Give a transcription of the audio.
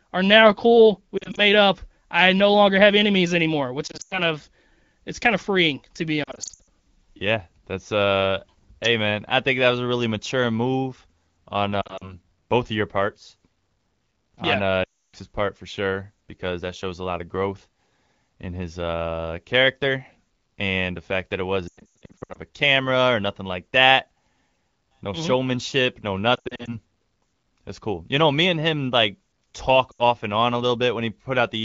are now cool. We have made up. I no longer have enemies anymore, which is kind of, it's kind of freeing to be honest. Yeah, that's uh, hey man, I think that was a really mature move on um both of your parts. Yeah. On uh, Dax's part for sure because that shows a lot of growth in his uh, character and the fact that it wasn't in front of a camera or nothing like that. No mm-hmm. showmanship, no nothing. That's cool. You know, me and him like talk off and on a little bit when he put out the